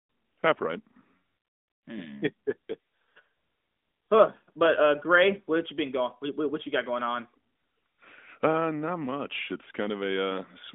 Half right. Hmm. Huh. But uh, Gray, what you been going? What, what you got going on? Uh, not much. It's kind of a uh, slow